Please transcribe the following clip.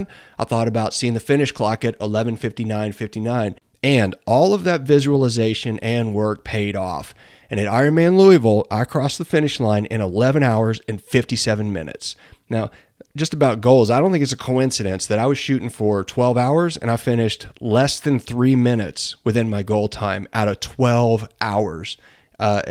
I thought about seeing the finish clock at 11:59:59. And all of that visualization and work paid off. And at Ironman Louisville, I crossed the finish line in 11 hours and 57 minutes. Now, just about goals, I don't think it's a coincidence that I was shooting for 12 hours and I finished less than three minutes within my goal time out of 12 hours. Uh,